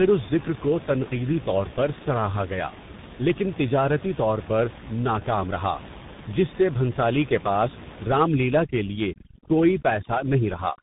الذکر کو تنقیدی طور پر سراہا گیا لیکن تجارتی طور پر ناکام رہا، جس سے بھنسالی کے پاس رام لیلا کے لیے کوئی پیسہ نہیں رہا۔